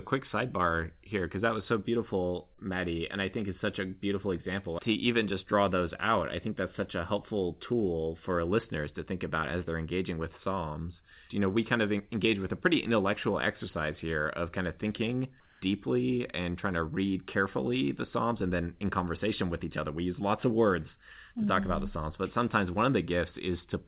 quick sidebar here because that was so beautiful, Maddie, and I think is such a beautiful example to even just draw those out. I think that's such a helpful tool for listeners to think about as they're engaging with Psalms. You know, we kind of engage with a pretty intellectual exercise here of kind of thinking deeply and trying to read carefully the Psalms and then in conversation with each other. We use lots of words to mm-hmm. talk about the mm-hmm. Psalms, but sometimes one of the gifts is to